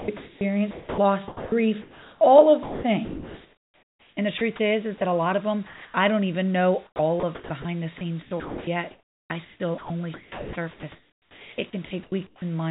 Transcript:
experienced, the loss, the grief, all of the things. And the truth is is that a lot of them I don't even know all of the behind the scenes stories yet. I still only see the surface. It can take weeks and